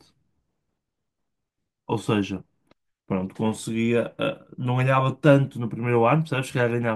Ou seja, pronto, conseguia, ah, não ganhava tanto no primeiro ano, percebes? Se calhar ganhava